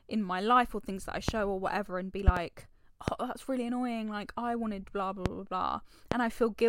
in my life or things that I show or whatever and be like, oh, that's really annoying. Like, I wanted blah, blah, blah, blah. And I feel